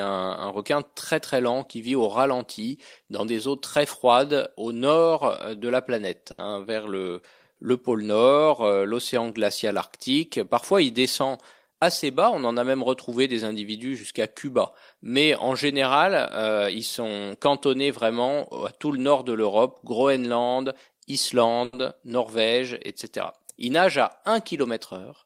un, requin très très lent qui vit au ralenti dans des eaux très froides au nord euh, de la planète, hein, vers le, pôle nord, euh, l'océan glacial arctique. Parfois il descend assez bas, on en a même retrouvé des individus jusqu'à Cuba. Mais en général, euh, ils sont cantonnés vraiment à tout le nord de l'Europe, Groenland, Islande, Norvège, etc. Ils nagent à 1 km heure